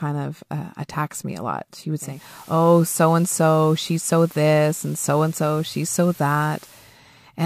kind of uh, attacks me a lot. She would say, Oh, so and so, she's so this, and so and so, she's so that. And